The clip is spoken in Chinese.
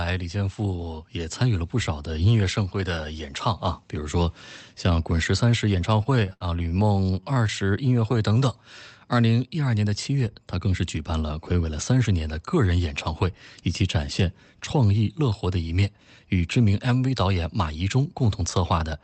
来李健复也参与了不少的音乐盛会的演唱啊，比如说像《滚石三十》演唱会啊，《吕梦二十》音乐会等等。二零一二年的七月，他更是举办了暌违了三十年的个人演唱会，以及展现创意乐活的一面，与知名 MV 导演马一中共同策划的